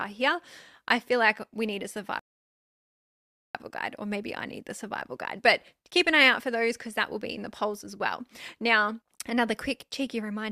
are here. I feel like we need a survival guide, or maybe I need the survival guide. But keep an eye out for those because that will be in the polls as well. Now, Another quick cheeky reminder